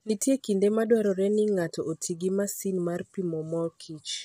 Nitie kinde ma dwarore ni ng'ato oti gi masin mar pimo mor kich.